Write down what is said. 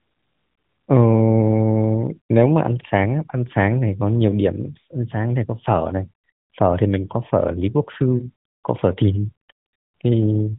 ừ, nếu mà ăn sáng á, ăn sáng này có nhiều điểm ăn sáng này có phở này phở thì mình có phở Lý Quốc Sư có phở Thìn thì